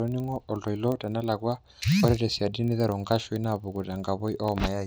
etoningo oltoilo tenelakwa ore tesiadi neteru nkashuin apuku tenkapoi omayai.